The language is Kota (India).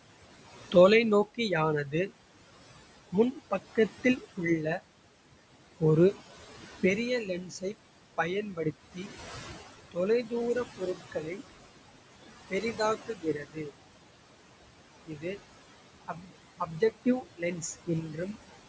தொலைநோக்கியானது முன்பக்கத்தில் உள்ள ஒரு. பெரிய லென்ஸைப் பயன்படுத்தி தொலைதூரப். பொருட்களைப் பெரிதாக்குகிறது இது அப்ஜெக்டிவ். லென்ஸ் என்று